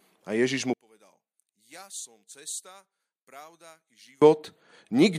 A Ježiš mu povedal, ja som cesta, pravda i život. Nik